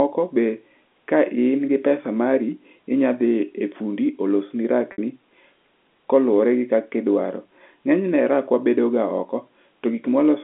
be ka in gi pesa mari inyathi e fundi olosni rakni kolure gi kakidwaro, nge'nyne rak wabedogo ga oko, to gik mwalosogoga